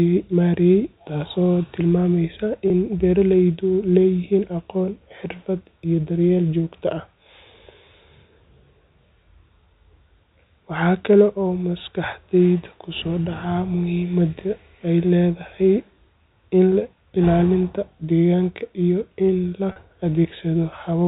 maareeyey, taasoo tilmaamaysa in beeraleydu leeyihiin aqoon, xirfad iyo daryeel joogto ah. Waxa kale oo maskaxdayda ku soo dhaca muhiimadda ay leedahay ilaalinta deegaanka, iyo in la adeegsado habab